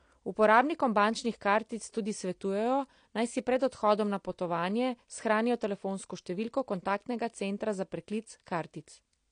Uporabnikom bančnih kartic tudi svetujejo, naj si pred odhodom na potovanjem shranijo telefonsko številko kontaktnega centra za preklic kartic.